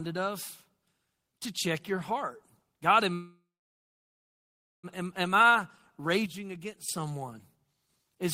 of? To check your heart. God, am, am, am I raging against someone? Is